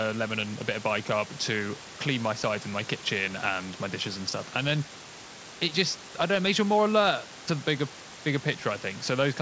lemon, and a bit of bicarb to clean my sides in my kitchen and my dishes and stuff. And then it just, I don't know, makes you more alert to the bigger bigger picture, I think. So those